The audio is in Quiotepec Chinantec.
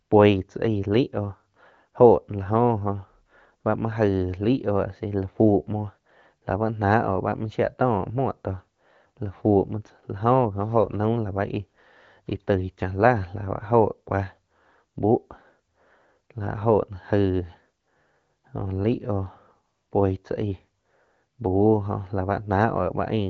puo j tzá aig laig oh óho nóh la jóh óh ba muoh aig laig oh ba asi lá fúh muoh la ba oh la ba shiáh tóh muoh tóh la fú muo tzá la jo ji oh óhh naum íh toig cháh láh la bá óah cuáh búh la jóh npoh aigh jo laig oh poih tzá aig buh jo la báh náh oh ba aing